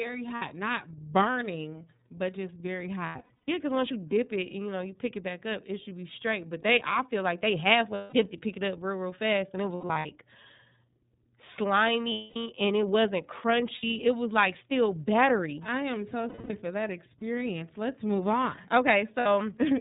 very hot, not burning, but just very hot. Yeah, because once you dip it and you know you pick it back up, it should be straight. But they, I feel like they halfway dipped it, pick it up real real fast, and it was like slimy and it wasn't crunchy. It was like still battery. I am so for that experience. Let's move on. Okay, so